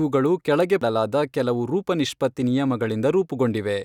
ಇವುಗಳು ಕೆಳಗೆ ಮಾಡಲಾದ ಕೆಲವು ರೂಪನಿಷ್ಪತ್ತಿ ನಿಯಮಗಳಿಂದ ರೂಪುಗೊಂಡಿವೆ.